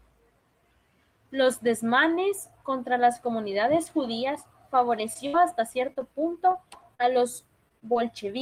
Los desmanes contra las comunidades judías favoreció hasta cierto punto a los bolcheviques.